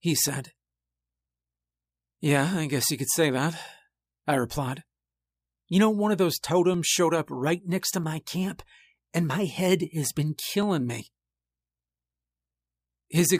he said. Yeah, I guess you could say that, I replied. You know, one of those totems showed up right next to my camp, and my head has been killing me. His